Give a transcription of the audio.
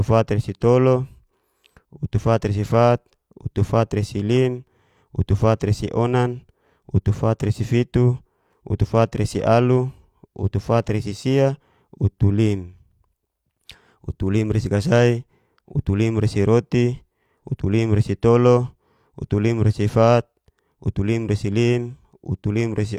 utufatresitolu,. utufatresifar, utufatresilim, utufatresionan, utufatresifitu, utufatresilu. utufatresisia, utulim, utulimresikasai, utulimresiroti. utulimresitolu. utulimresifat. utulimresilim. utulimresionan.